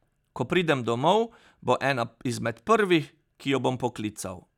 Ko pridem domov, bo ena izmed prvih, ki jo bom poklical.